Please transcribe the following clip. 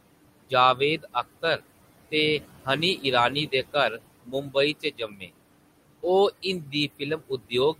जावेद अख्तर ते हनी ईरानी दे घर मुंबई च जम्मे, ओह्‌‌ हिंदी फिल्म उद्योग दे